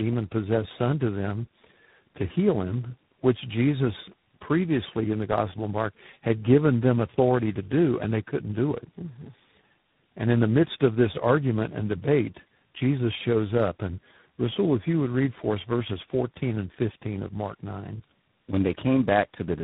demon possessed son to them to heal him, which Jesus previously in the Gospel of Mark had given them authority to do, and they couldn't do it. Mm-hmm. And in the midst of this argument and debate, Jesus shows up. And Rasul, if you would read for us verses 14 and 15 of Mark 9. When they came back to the